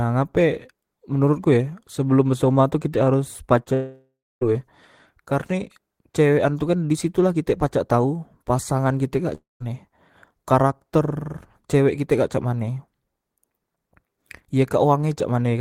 nah ngape menurutku e sebelom besoma tu kitek haros pacak dulu e karne cewekan tu kan disitula kitek pacak tau pasangan kitek kak mane karakter cewek kite kak cak mane ye kak wonge cak mane